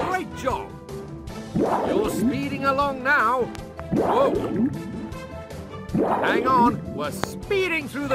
Great job! You're speeding along now. Whoa! Hang on, we're speeding through the